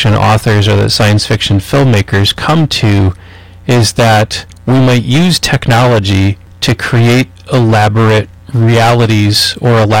authors or that science fiction filmmakers come to is that we might use technology to create elaborate realities or